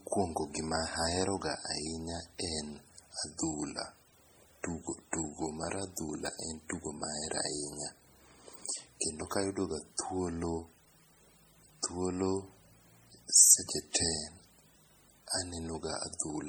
mokuongo gima ahero ga ahinya en adhula, tugo mar adhla en tiugo ma ahero ahinya kendo ka ayudo ga thuolo, thuolo seche te to aneno ga adhulo.